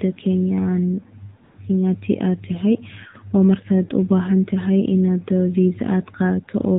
dadka kenayanti atahay oo marka ubahantahay ina visa ad qadatoh